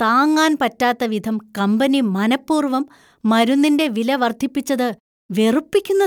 താങ്ങാൻ പറ്റാത്ത വിധം കമ്പനി മനപ്പൂർവ്വം മരുന്നിന്‍റെ വില വർദ്ധിപ്പിച്ചത് വെറുപ്പിക്കുന്നതാണ്